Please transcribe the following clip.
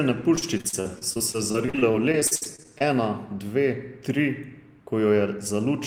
puščice so se zarile v les, ena, dve, tri, ko jo je zalučal